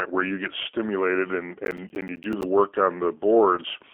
where you get stimulated and and and you do the work on the boards.